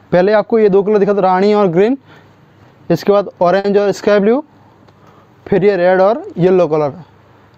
पहले आपको ये दो कलर दिखा था रानी और ग्रीन इसके बाद ऑरेंज और स्काई ब्लू फिर ये रेड और येलो कलर